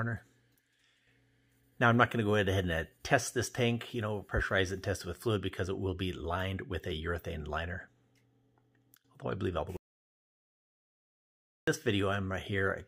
corner. Now, I'm not going to go ahead and test this tank, you know, pressurize it and test it with fluid because it will be lined with a urethane liner. Although I believe all the this video, I'm right here,